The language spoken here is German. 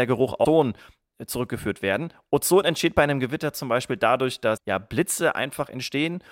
der Geruch auf Ozon zurückgeführt werden. Ozon entsteht bei einem Gewitter zum Beispiel dadurch, dass ja, Blitze einfach entstehen